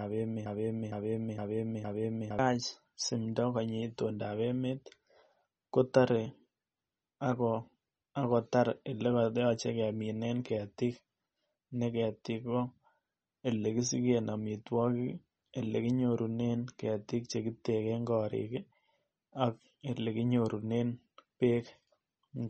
ng'ebakach simdo konyi itondab emet kotore ak kotar elekoyoche keminen ketik, nee ketik ko elekisiken amitwokik elekinyorunen ketik chekiteken korik ak elee kinyorunen beek